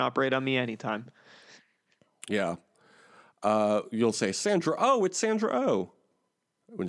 operate on me anytime. Yeah, uh, you'll say Sandra O, oh, it's Sandra O oh, when